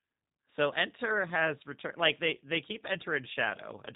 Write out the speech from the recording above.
So Enter has returned. Like they they keep Enter in shadow until